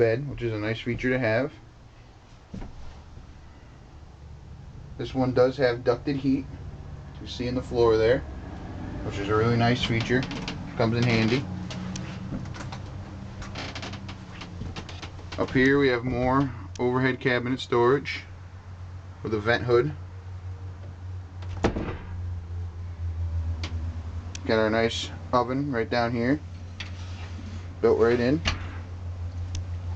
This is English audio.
bed, which is a nice feature to have. This one does have ducted heat, you see in the floor there, which is a really nice feature. Comes in handy. Up here we have more overhead cabinet storage with a vent hood got our nice oven right down here built right in